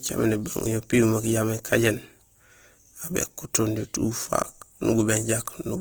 ucaméén ébang yo piyo memeek jambi ékajéén, aw békotondiyo tout ufaak nugubéén jak